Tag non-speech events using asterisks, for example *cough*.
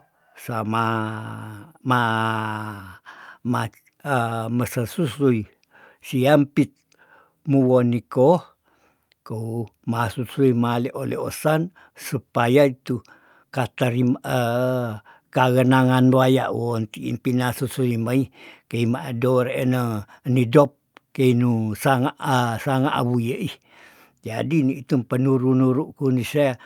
sama ma mat *hesitation* mesesusui siampit muwoniko kou masusi ma leo- leosan sepaya itu katarim *hesitation* kangenangan duaya ontiin pina susui mei kei ma do reen ne nidop keinu sanga ah sanga abuyeih jadi ni tempenuru- nuru kuni sea